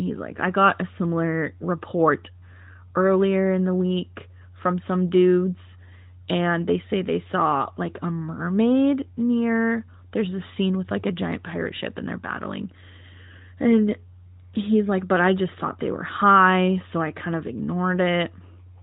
he's like, "I got a similar report earlier in the week from some dudes and they say they saw like a mermaid near there's a scene with like a giant pirate ship and they're battling. And he's like, "But I just thought they were high, so I kind of ignored it."